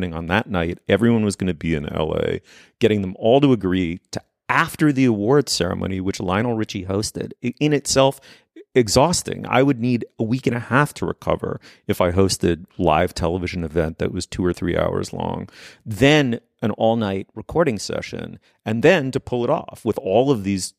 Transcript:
on that night. Everyone was going to be in LA, getting them all to agree to after the awards ceremony, which Lionel Richie hosted, in itself exhausting. I would need a week and a half to recover if I hosted live television event that was two or three hours long. Then an all night recording session and then to pull it off with all of these,